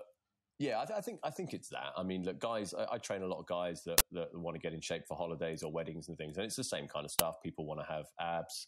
yeah, I, th- I, think I think it's that. I mean, look, guys, I, I train a lot of guys that, that want to get in shape for holidays or weddings and things, and it's the same kind of stuff. People want to have abs,